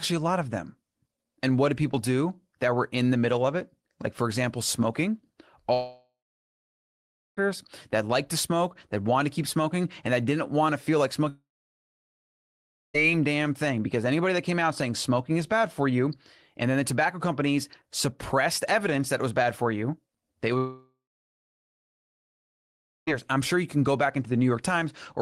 actually a lot of them. And what did people do that were in the middle of it? Like, for example, smoking. All doctors, that liked to smoke, that wanted to keep smoking, and that didn't want to feel like smoking same damn thing because anybody that came out saying smoking is bad for you and then the tobacco companies suppressed evidence that it was bad for you. They would theorists. I'm sure you can go back into the New York Times